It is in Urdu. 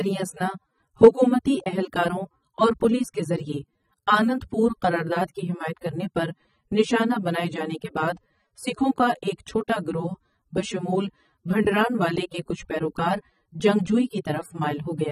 دریں اثنا، حکومتی اہلکاروں اور پولیس کے ذریعہ آنند پور قرارداد کی حمایت کرنے پر نشانہ بنائے جانے کے بعد سکھوں کا ایک چھوٹا گِروہ بشمول بھنڈرانوالے کے کچھ پیروکار جنگ جوئی کی طرف مائل ہوگئا۔